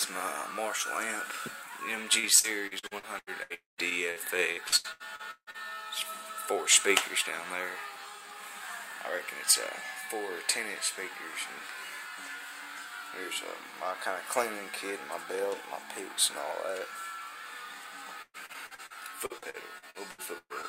is my Marshall amp, MG Series 100 HD FX. It's four speakers down there. I reckon it's uh, four 10 inch speakers. Here's uh, my kind of cleaning kit, my belt, my picks, and all that. Foot pedal. Will be foot pedal.